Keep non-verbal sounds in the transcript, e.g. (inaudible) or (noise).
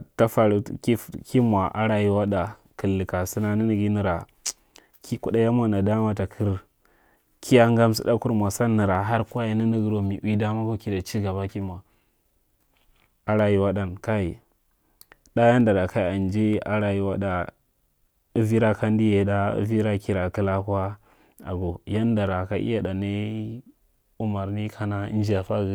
ta faru ki mwa a rayuwa ɗa kaidi ka san a nanaga nara, (hesitation) sa kuɗa yam era nadama ta kir kiya nga msiɗakur mwa san nara har kwaye nanagaro mi ui dama kwa kita chi gaba ki mwa a rayuwa ɗan kai, ɗa yandera ka ya a injai a rayuwa ɗa avira kanaa yai ɗai avara ki ra kala kwa, ago, yandara ka iyaɗa nai umurni kana inja ta